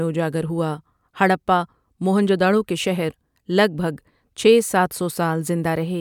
اجاگر ہوا ہرپہ، موہنجو ڈارو کے شہر لگ بھگ چھ سات سو سال زندہ رہے